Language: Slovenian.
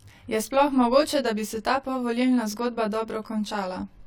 Je sploh mogoče, da bi se ta povolilna zgodba dobro končala?